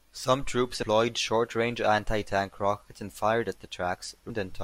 Some troops employed short-range anti-tank rockets and fired at the tracks, and